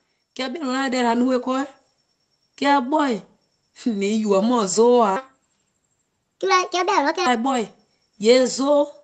'de or 'bei' deh :an no-dih ken-dih eh 'nyni-eh, de or 'da 'bor e! :on se-eh yubo: :ka 'on 'dhu-a zoo :e? 'de or 'be 'or :ne-a 'o or 'da 'bor :e, :yee' 'zoo', 'zoo'